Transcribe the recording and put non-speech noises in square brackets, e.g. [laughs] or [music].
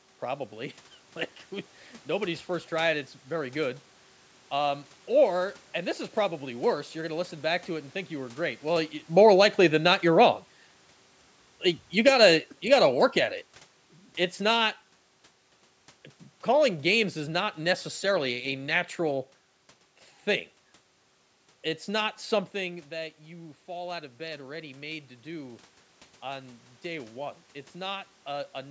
probably. [laughs] like nobody's first try it. it's very good. Um, or, and this is probably worse, you're going to listen back to it and think you were great. Well, more likely than not, you're wrong. Like, you gotta, you gotta work at it. It's not calling games is not necessarily a natural thing. It's not something that you fall out of bed already made to do on day one. It's not a, a